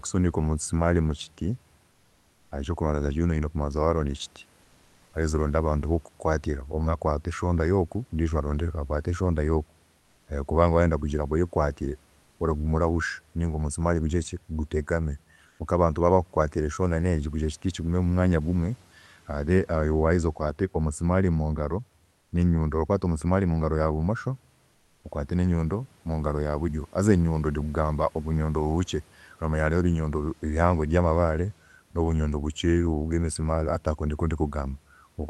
kusundika omusimaari omukiti ekyokubanza kya byoona oyine kubanza wabona ekiti, waheza oronde abantu abokukukwatiraho omwe akwate eshonda yooku, ondeijo akwate eshonda yooku, kubanga wayenda kugira ngu oyekwatire, oraguma orahusha ninga omusimaari gugireki gutegame kwonka abantu baaba bakukwatiire eshonda negi kugira ekiti kigume omumwanya gumwe, then waheza okwaate omusimaari mungaro nenyundo, orakwaata omusimaari omungaro yabumosho, nenyondo omungaro ya buryo, haza enyundo ndi kugamba obunyundo obu obukye, oramanya hariho ebinyundo ebi ebihango ebyamabaare nobunyundo obukye obu obwemisimaari, hati ako niko ndi kugamba,